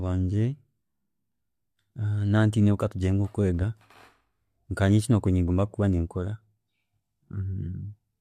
bwangye naaba ntineho katugire nk'okwega, nkanye eki nakubiire ninyegomba kuba ninkora,